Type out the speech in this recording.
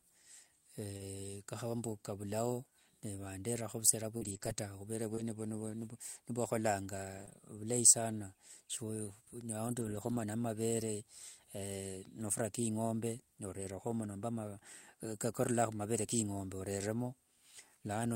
khandi nikakhava mbu kavulao nivandererakho vusera vuria kata, khuvera vwene ovo nivwekholanga ovulai sana sho aundi orikhomo ngamavere mafura keingombe orerekhomo nomba, nomba karulanga mumavere keingombe oreremo, lano